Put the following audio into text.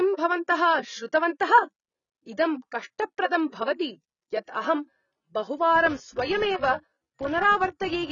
किं भवन्तः श्रुतवन्तः? इदं कष्टप्रदं भवति यत् अहं बहुवारं स्वयमेव पुनरावर्तयेयम्।